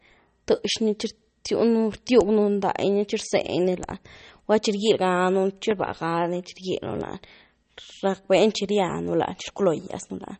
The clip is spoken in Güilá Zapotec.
tëx’ni txi rtiw nú, rtywg nunday ní txi rzeny lany, gulá txi rgíly ganu lany txi rbá gany txi rgíly un lany, rackbény txi rýanu lany, txi rculoo gyaz nú lany.